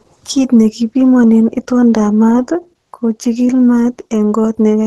Kit nekipimonen itoondab maat kochigil maat en got